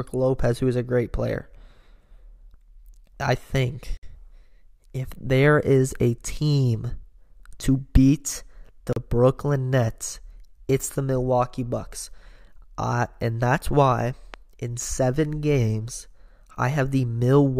Lopez, who is a great player. I think if there is a team to beat the Brooklyn Nets, it's the Milwaukee Bucks. Uh, and that's why in seven games, I have the Milwaukee